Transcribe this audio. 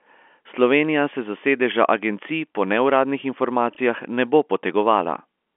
Slovenija se za sedeža agencij po neuradnih informacijah ne bo potegovala.